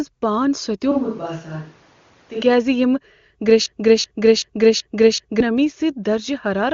پان سۄتیومت باسان تکیاز ییمہ گریشمہ نمی سۭتۍ درجہ حرارت